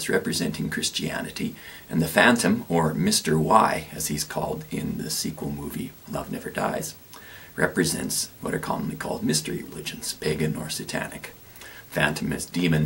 representing Christianity and the Phantom, or Mr. Y as he's called in the sequel movie Love Never Dies, represents what are commonly called mystery religions, pagan or satanic. Phantom as demon,